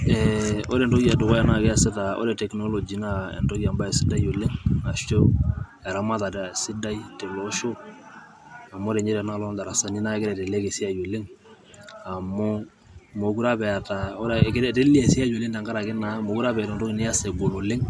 ore entoki edukuya naa keasita, ore technology naa , entoki ebaya sidai oleng ashu eramatare sidai teleosho amu ore ninye tena alo oodarasani, naa kitelelek esiai amu meekure apa eeta entoki nias egol oleng,